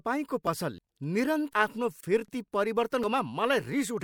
तपाईँको पसलले निरन्तर आफ्नो फिर्ती नीति परिवर्तन गरेकोमा मलाई रिस